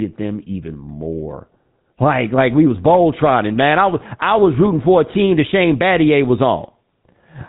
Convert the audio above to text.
them even more. Like like we was and man. I was I was rooting for a team that Shane Battier was on.